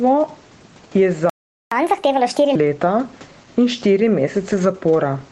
je zanj zahtevalo štiri leta in štiri mesece zapora.